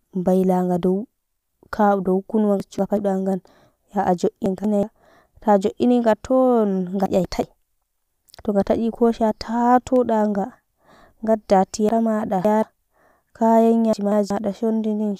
bilaga dow ka kunuwa nga facchuda gan, ya a jo'inaiga, to jo'iiniga toon nga tanyai, to ga tanyi kosha ta toɗa nga, ngaɗɗa tiyaa maɗa, kayan yaji maɗa shondi din,